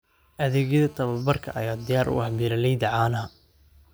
Adeegyada tababarka ayaa diyaar u ah beeralayda caanaha.